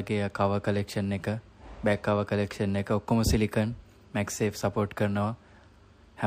යාලගේ කව කලෙක්ෂන් එක බැක්කව කලෙක්ෂන් එක ඔක්කොම සිලිකන් මැක්සේෆ් සපෝට් කරනවා